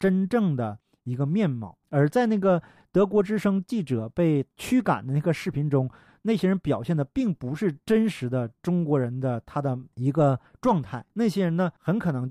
真正的一个面貌。而在那个德国之声记者被驱赶的那个视频中，那些人表现的并不是真实的中国人的他的一个状态，那些人呢，很可能